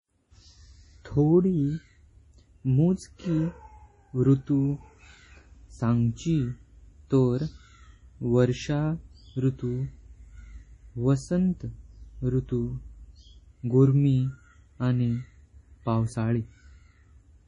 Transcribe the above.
थोडी मजकी ऋतु सांगची तंर वर्षा ऋतु, वसंत ऋतु, गोरमी आनी पावसाळी।